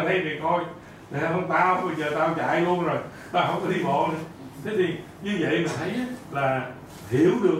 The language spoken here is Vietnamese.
đây mày coi nè không tao bây giờ tao chạy luôn rồi tao không có đi bộ nữa thế thì như vậy mà thấy là hiểu được